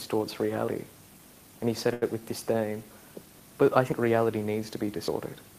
distorts reality, and he said it with disdain. But I think reality needs to be distorted.